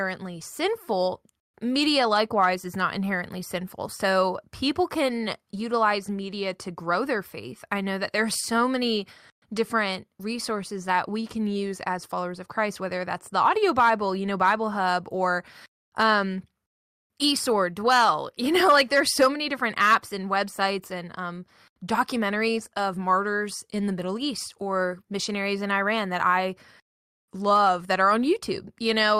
inherently sinful, media likewise is not inherently sinful. So people can utilize media to grow their faith. I know that there are so many different resources that we can use as followers of Christ, whether that's the audio Bible, you know, Bible Hub, or um, Esor, Dwell, you know, like there's so many different apps and websites and um, documentaries of martyrs in the Middle East or missionaries in Iran that I love that are on YouTube, you know,